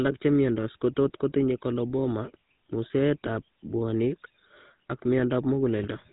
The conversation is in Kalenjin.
alak chimiondos kotot kotinye coloboma, museet ab bwonik, ak miondab muguleldo